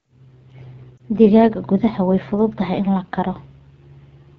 Digaagga gudaha way fududahay in la koro.